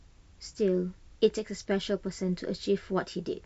still IT takes A special person to achieve what he did